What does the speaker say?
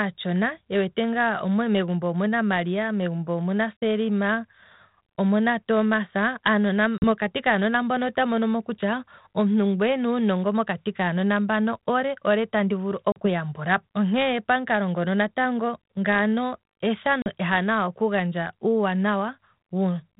aatshona, ewete ngaa megumbo omuna maria, megumbo omuna selma, omuna tomas, mokati kaanona moka ota monomo kutya omuntu ngu ena uunongo mokati kaanona mbano ole, ole tandi vulu okuya mbulapo, onkee pamukalo nguno ethano ewanawa okugandja uuwanawa